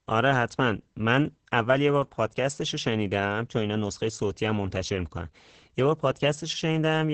آره حتما من اول یه بار پادکستش رو شنیدم چون اینا نسخه صوتی هم منتشر میکنن یه بار پادکستش رو شنیدم